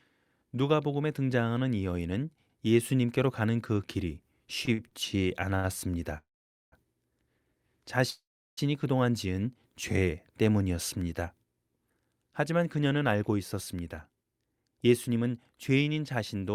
누가복음에 등장하는 이 여인은 예수님께로 가는 그 길이 쉽지 않았습니다. 자신이 그동안 지은 죄 때문이었습니다. 하지만 그녀는 알고 있었습니다. 예수님은 죄인인 자신도